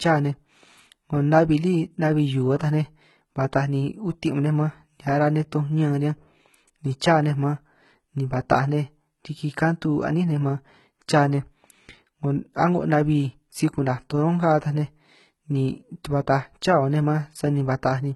cha nej 'ngo na'bi lí na'bi hiu ataj nej, ba taaj ni utin' ñun nej man ni ara nej toj ñan riñanj ni cha nej man ni ba taaj nej riki kantu a'nín nej man, cha nej 'ngo a'ngo na'bi si ku'naj toronga ataj nej ni ba taaj cha nej man sani ba taaj